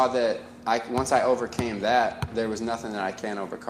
that I, once I overcame that, there was nothing that I can't overcome.